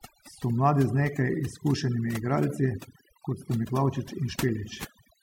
So mladi z nekaj izkušenimi igralci, kot sta Miklavčič in Špelič.